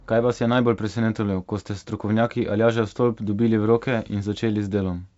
Kaj vas je najbolj presenetilo, ko ste strokovnjaki Aljažev stolp dobili v roke in začeli z delom?